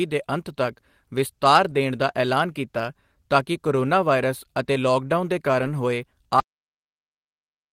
ਦੇ ਅੰਤ ਤੱਕ ਵਿਸਤਾਰ ਦੇਣ ਦਾ ਐਲਾਨ ਕੀਤਾ ਤਾਕਿ ਕੋਰੋਨਾ ਵਾਇਰਸ ਅਤੇ ਲੌਕਡਾਊਨ ਦੇ ਕਾਰਨ ਹੋਏ ਵੰਚਿਤਾਂ